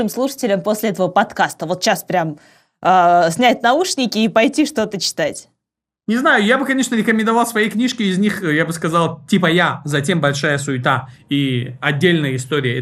слушателям после этого подкаста? Вот сейчас прям э, снять наушники и пойти что-то читать. Не знаю, я бы, конечно, рекомендовал свои книжки, из них, э, я бы сказал, типа я, затем большая суета и отдельная история